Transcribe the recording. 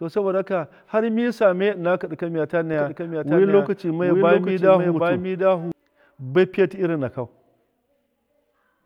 to saboda haka harmi sa mai ɨna kɨrɗɨka miya tanaya wi lokaci moyu ba mida ta naya wi lokaci moyu ba mida hutu ba piyatɨ irin nakau.